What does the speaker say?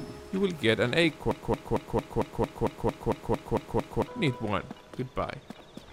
you will get an acorn? need one. Goodbye.